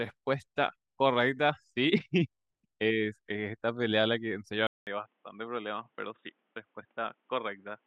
Respuesta correcta, sí. Es, es esta pelea la que en serio a mí me dio bastante problemas, pero sí, respuesta correcta.